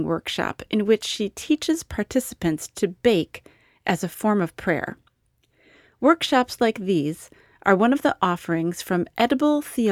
workshop in which she teaches participants to bake as a form of prayer. Workshops like these are one of the offerings from Edible